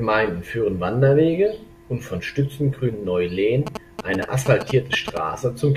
Gemeinden führen Wanderwege und von Stützengrün-Neulehn eine asphaltierte Straße zum